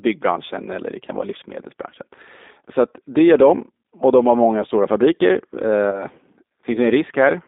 byggbranschen eller det kan vara livsmedelsbranschen. Så att det gör de och de har många stora fabriker. Eh, finns ju en risk här